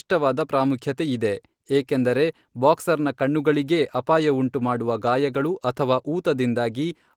ನಿರ್ದಿಷ್ಟವಾದ ಪ್ರಾಮುಖ್ಯತೆ ಇದೆ, ಏಕೆಂದರೆ ಬಾಕ್ಸರ್ನ ಕಣ್ಣುಗಳಿಗೇ ಅಪಾಯವುಂಟುಮಾಡುವ ಗಾಯಗಳು ಅಥವಾ ಊತದಿಂದಾಗಿ